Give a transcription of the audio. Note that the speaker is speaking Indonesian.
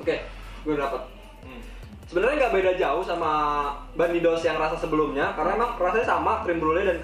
oke okay. gue dapat. hmm. sebenarnya nggak beda jauh sama bandidos yang rasa sebelumnya karena hmm. emang rasanya sama krim brulee dan